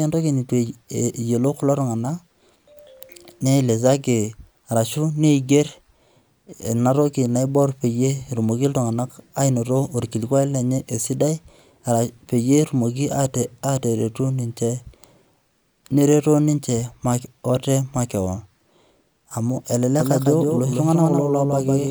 entoki neitu eyiolou kulo tung'anak neelezaki ashu neigerr ena toki naiborr peyie etumoki iltung'anak ainoto orkilikwai lenye esidai peyie etumoki ateretu ninche nereto ninche ate makeon amu elelek ajo iloshi tung'anak kulo obaiki